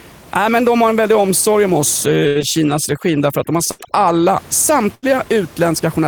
Nej, men de har en väldig omsorg om oss, Kinas regim, därför att de har satt alla, samtliga utländska